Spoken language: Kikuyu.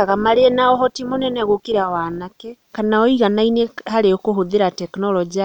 marĩ na ũhoti mũnene gũkĩra wa anake kana ũiganaine harĩ kũhũthĩra Tekinoronjĩ